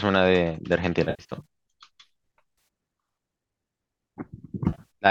una de, de Argentina, ¿listo? Dale,